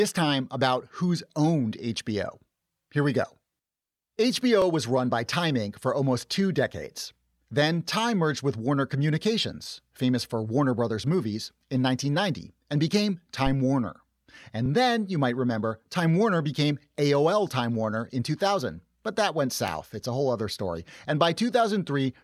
this time about who's owned HBO. Here we go. HBO was run by Time Inc. for almost two decades. Then Time merged with Warner Communications, famous for Warner Brothers movies, in 1990 and became Time Warner. And then, you might remember, Time Warner became AOL Time Warner in 2000. But that went south. It's a whole other story. And by 2003,